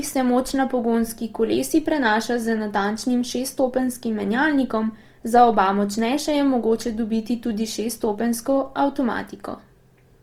se moč na pogonski kolesi prenaša z natančnim šeststopenjskim menjalnikom, za oba močnejša je mogoče dobiti tudi šeststopenjsko avtomatiko.